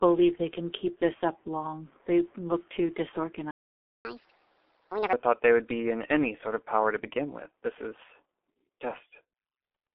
believe they can keep this up long. They look too disorganized. We never thought they would be in any sort of power to begin with. This is just